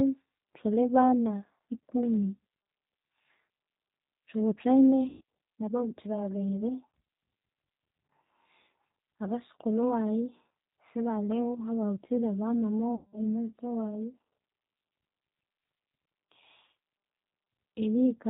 thulibana ikumi. Thubuthene nababuthi babiri. Abasukulhu wayi sibalihu ababuthire abamama nathatha wayi. Erihika